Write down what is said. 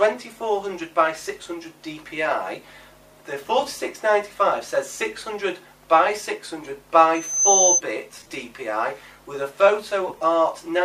2400 by 600 dpi. The 4695 says 600 by 600 by 4 bit DPI with a Photo Art